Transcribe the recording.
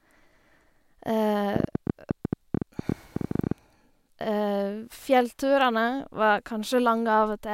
Fjellturene var kanskje lange av og til.